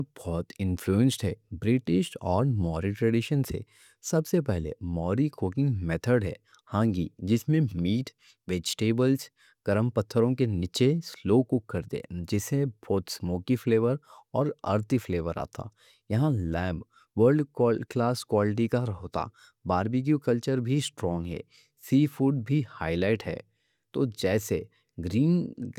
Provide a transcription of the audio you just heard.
بہت انفلوئنسڈ ہے بریٹش اور ماؤری ٹریڈیشن سے سب سے پہلے ماؤری کوکنگ میتھڈ ہے ہانگی جس میں میٹ ویجیٹیبلز گرم پتھروں کے نیچے سلو کُک کر دے جس سے بہت سموکی فلیور اور ارتھی فلیور آتا یہاں لیمب ورلڈ کلاس کوالٹی کا رہتا باربیکیو کلچر بھی سٹرونگ ہے سی فوڈ بھی ہائلائٹ ہے تو جیسے گرین